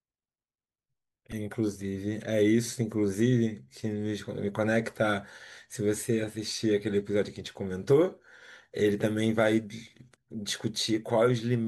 Inclusive, é isso, inclusive, que nos- me conecta. Se você assistir aquele episódio que a gente comentou, ele também vai d- discutir quais os